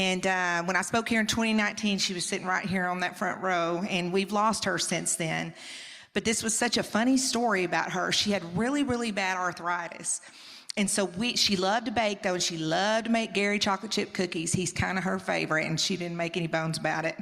And uh, when I spoke here in 2019, she was sitting right here on that front row, and we've lost her since then. But this was such a funny story about her. She had really, really bad arthritis. And so we, she loved to bake though, and she loved to make Gary chocolate chip cookies. He's kind of her favorite, and she didn't make any bones about it.